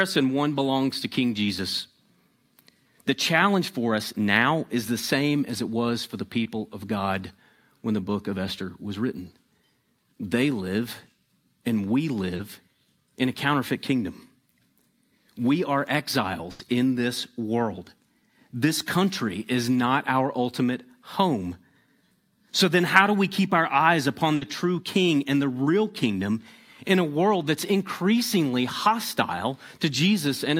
and one belongs to King Jesus. The challenge for us now is the same as it was for the people of God when the book of Esther was written. They live and we live in a counterfeit kingdom. We are exiles in this world. This country is not our ultimate home. So then, how do we keep our eyes upon the true king and the real kingdom in a world that's increasingly hostile to Jesus and